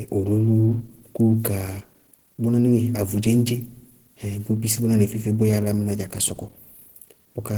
olúlú, kúúka, bʋnáníŋɛ, afudzéñdzé. Ɛhɛɛŋ bʋʋ bisí bʋnáníŋɛ feé yɛ álámɩná dzá ka sɔkɔ. Bʋká